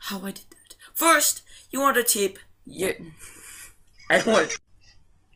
how I did that. First, you want to tape your... I don't want to...